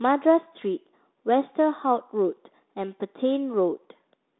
Madras Street Westerhout Road and Petain Road